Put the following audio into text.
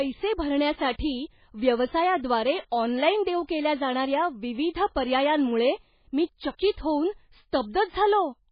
पैसे भरण्यासाठी व्यवसायाद्वारे ऑनलाइन देऊ केल्या जाणाऱ्या विविध पर्यायांमुळे मी चकित होऊन स्तब्धच झालो.